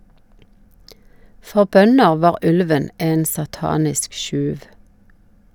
For bønder var ulven en satanisk tjuv.